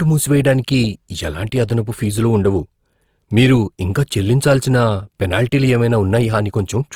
మూసేయడానికి ఎలాంటి అదనపు ఫీజులు ఉండవు. మీరు ఇంకా చెల్లించాల్సిన పెనాల్టీలు ఏవైనా ఉన్నాయా అని కొంచెం